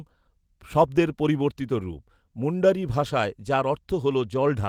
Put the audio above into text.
শব্দের পরিবর্তিত রূপ, মুণ্ডারি ভাষায় যার অর্থ হল জল